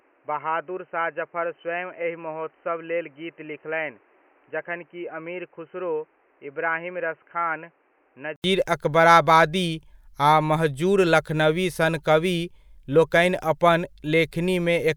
बहादुर शाह जफर स्वयं एहि महोत्सव लेल गीत लिखलनि, जखन कि अमीर खुसरो, इब्राहिम रसखान, नजीर अकबाराबादी आ महजूर लखनवी सन कवि लोकनि अपन लेखनीमे